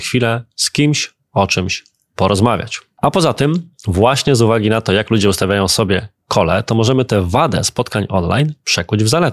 chwilę z kimś o czymś porozmawiać. A poza tym, właśnie z uwagi na to, jak ludzie ustawiają sobie kole, to możemy tę wadę spotkań online przekuć w zaletę.